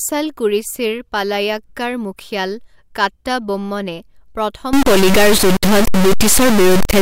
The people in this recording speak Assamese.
পাঞ্চালকুৰিচিৰ পালায়্যাক্কাৰা মুখিয়াল কাট্টাবোম্মনে প্ৰথম পলিগাৰ যুদ্ধত ব্ৰিটিছৰ বিৰুদ্ধে